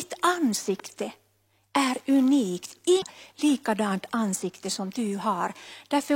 ditt ansikte är unikt. likadant ansikte som du har. Därför